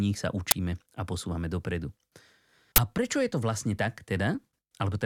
nich sa učíme a posúvame dopredu. A prečo je to vlastne tak teda, alebo